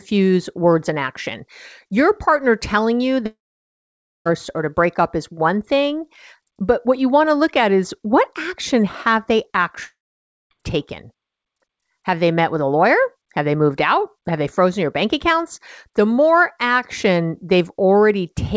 confuse words and action. Your partner telling you they divorce or to break up is one thing, but what you want to look at is what action have they actually taken? Have they met with a lawyer? Have they moved out? Have they frozen your bank accounts? The more action they've already